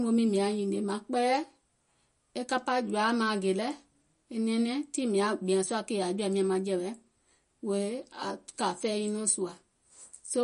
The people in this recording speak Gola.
miiŋ mìŋ yaȧ nyinie, maŋ kpɛɛyɛ̀ e kapȧ jɔ̀ȧa maaŋ gè lɛ, maiŋ ɓèmè tiŋ mìŋ yaȧ gbìȧŋ sùȧ kèè aŋ jɔ̀ȧim nyȧŋ maŋjɛ̀wɛ, wèè aŋ kȧ fɛi nyiŋ nɔɔ̀ŋ sùȧ, soo